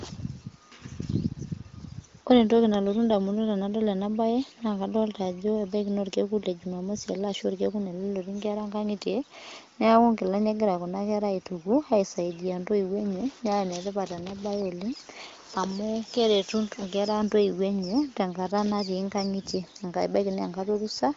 Ore entoki nalotu indamunot tenadol enabae, nakadolta ajo ebaiki na orkekun le jumamosi ele ashu orkekun otii nkera nkang'itie, neeku nkilani egira kuna kera aituku, aisaidia intoiwuo enye, nenetipat enabae oleng amu keretu inkera ntoiwuo enye, tenkata natii nkang'itie. Ebaiki tenkata orusa,